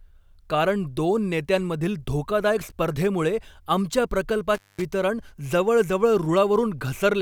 कारण दोन नेत्यांमधील धोकादायक स्पर्धेमुळे आमच्या प्रकल्पाचे वितरण जवळजवळ रुळावरून घसरले.